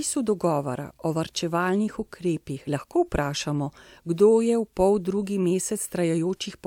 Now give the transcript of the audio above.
dogovora o varčevalnih ukrepih lahko vprašamo, kdo je v poldrugi mesec trajajočih